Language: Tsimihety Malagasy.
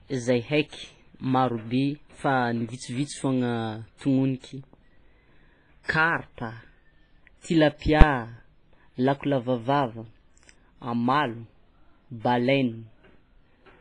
zay heky marobe fa ny vitsivitsy fôgna tononiky eto: karpa, tilapia, lako lava vava, amalogno, baleine,